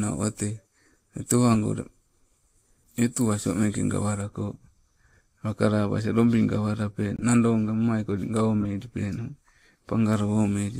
wate, teng tewago ule etuasio meke gawalako, awa kalapasio lobi ggawalape, noddo nga imaikolinga omelipeno, pagalo